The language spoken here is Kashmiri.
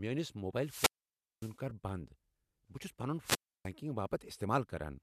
میٲنس موبائل كر بنٛد۔ بہٕ چھُس پنُن بینکنگ باپت استعمال کران۔